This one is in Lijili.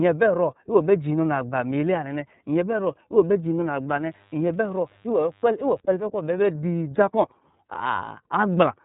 nyɛ bɛ ru iwɔ bɛ jɛ iba nagblɛ dɛdɛ nyɛ bɛrɔ iwɔ bɛ jɛ inɔ na gbla dɛ na nyɛ bɛ rɔ iwɔ bɛ jɛ dza kɔ nagbla